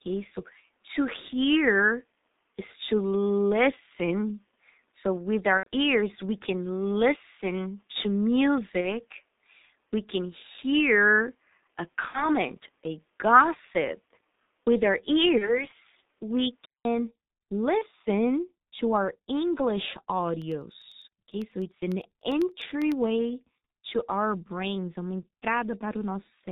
Okay, so to hear is to listen. So with our ears, we can listen to music, we can hear a comment, a gossip. With our ears, we can listen to our English audios. Okay, so it's an entryway to our brains, é uma entrada para o nosso cérebro.